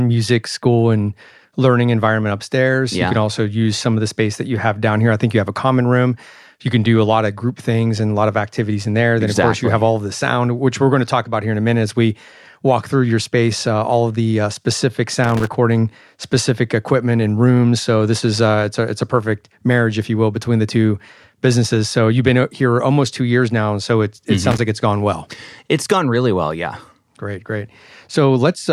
in music school and learning environment upstairs. Yeah. You can also use some of the space that you have down here. I think you have a common room. You can do a lot of group things and a lot of activities in there. Then, exactly. of course, you have all of the sound, which we're going to talk about here in a minute as we walk through your space, uh, all of the uh, specific sound recording, specific equipment and rooms. So this is uh, it's a it's a perfect marriage, if you will, between the two businesses. So you've been uh, here almost two years now, and so it it mm-hmm. sounds like it's gone well. It's gone really well, yeah. Great, great. So let's